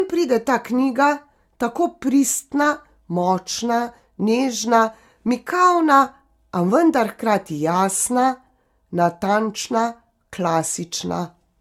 pride ta knjiga, tako pristna, močna, nežna, mikavna, a vendar hkrati jasna, natančna, klasična ...